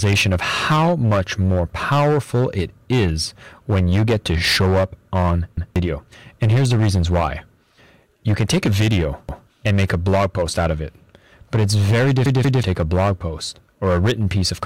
of how much more powerful it is when you get to show up on video. And here's the reasons why you can take a video and make a blog post out of it, but it's very difficult to take a blog post or a written piece of